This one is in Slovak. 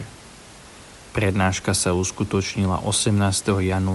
Prednáška sa uskutočnila 18. januára